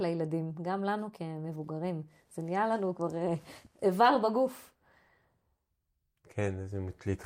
לילדים, גם לנו כמבוגרים. זה נהיה לנו כבר אה, איבר בגוף. כן,